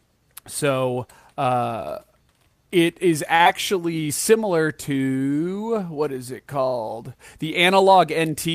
so uh, it is actually similar to what is it called? The Analog NT.